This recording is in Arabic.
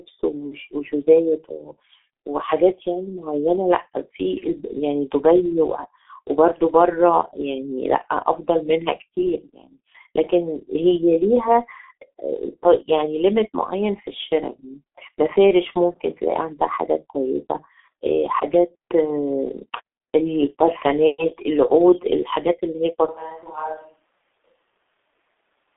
لبس ومش- وشوزات و- وحاجات يعني معينة لا في ال- يعني دبي و- وبرضو بره يعني لا افضل منها كتير يعني لكن هي ليها ط- يعني ليميت معين في الشراء يعني مفارش ممكن تلاقي عندها حاجات كويسة إيه، حاجات آه، البرفانات العود الحاجات اللي هي البرفانات العربي